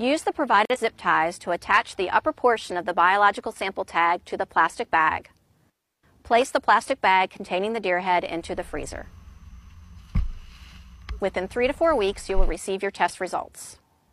Use the provided zip ties to attach the upper portion of the biological sample tag to the plastic bag. Place the plastic bag containing the deer head into the freezer. Within three to four weeks, you will receive your test results.